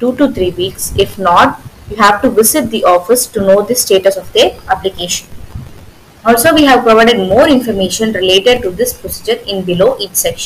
2 to 3 weeks. If not, you have to visit the office to know the status of the application. Also, we have provided more information related to this procedure in below each section,